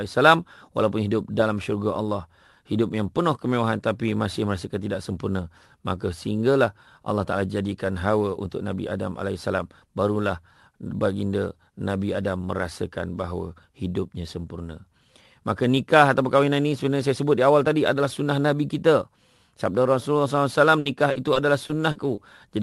alaihi salam walaupun hidup dalam syurga Allah. Hidup yang penuh kemewahan tapi masih merasakan tidak sempurna. Maka sehinggalah Allah Ta'ala jadikan hawa untuk Nabi Adam AS. Barulah baginda Nabi Adam merasakan bahawa hidupnya sempurna. Maka nikah atau perkahwinan ini sebenarnya saya sebut di awal tadi adalah sunnah Nabi kita. Sabda Rasulullah SAW, nikah itu adalah sunnahku. Jadi